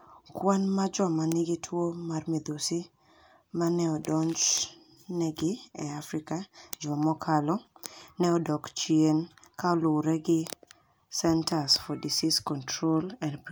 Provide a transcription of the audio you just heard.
Kwani mar joma niigi tuo mar midhusi ma ni e odonijni egi e Afrika e juma mokalo ni e odok chieni kaluwore gi Ceniters for Disease Conitrol anid